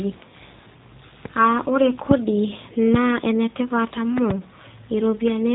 a ore kodi naa enetipat amu iropiani